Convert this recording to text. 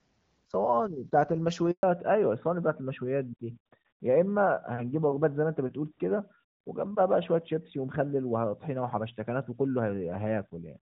صواني بتاعت المشويات ايوه الصواني بتاعت المشويات دي يا اما هنجيب وجبات زي ما انت بتقول كده وجنبها بقى شويه شيبسي ومخلل وطحينه وحبشتكنات وكله هي- هياكل يعني